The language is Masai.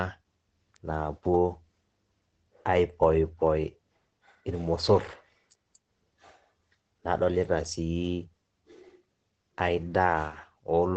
napuo aipoipoi irmosor nadolta si aidaa